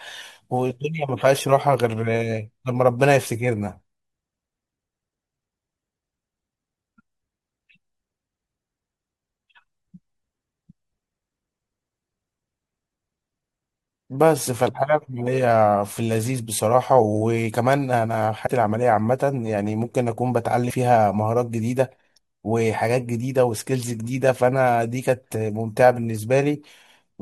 والدنيا ما فيهاش راحة غير آه، لما ربنا يفتكرنا بس فالحياة العملية في اللذيذ بصراحة وكمان أنا حياتي العملية عامة يعني ممكن أكون بتعلم فيها مهارات جديدة وحاجات جديدة وسكيلز جديدة فأنا دي كانت آه، ممتعة بالنسبة لي